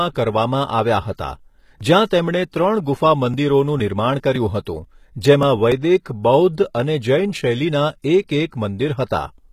કરવામાં આવ્યા હતા, જ્યાં તેમણે ત્રણ ગુફા મંદિરોનું નિર્માણ કર્યું હતું, જેમાં વૈદિક, બૌદ્ધ અને જૈન શૈલીના એક એક મંદિર હતા.